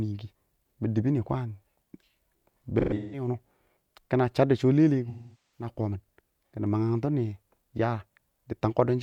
miki bɪ dibim dikwan yilyam wsm wo kana chaddʊ sho lɛcɛ kʊ komi mɪ maagto nɪ ya dɪ tang kodon